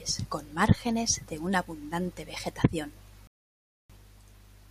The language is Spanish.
con márgenes de una abundante vegetación.